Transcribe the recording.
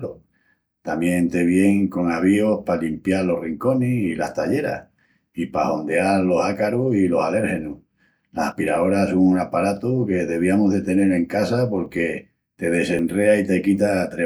suelus. Tamién te vienin con avíus pa limpial los rinconis i las talleras, i pa hondeal los ácarus i los alérgenus. Las aspiraoras son un aparatu que deviamus de tenel en casa porque te desenrea i te quita